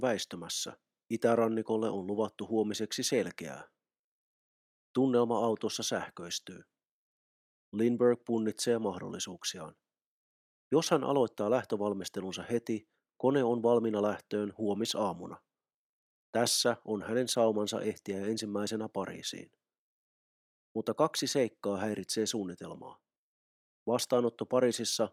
väistymässä. Itärannikolle on luvattu huomiseksi selkeää. Tunnelma autossa sähköistyy. Lindbergh punnitsee mahdollisuuksiaan. Jos hän aloittaa lähtövalmistelunsa heti, Kone on valmiina lähtöön huomisaamuna. Tässä on hänen saumansa ehtiä ensimmäisenä Pariisiin. Mutta kaksi seikkaa häiritsee suunnitelmaa. Vastaanotto Pariisissa